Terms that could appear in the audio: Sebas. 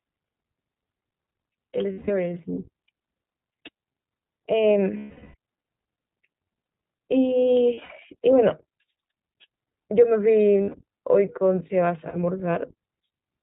Él es chévere, sí. Em, y, y bueno, yo me fui hoy con Sebas a almorzar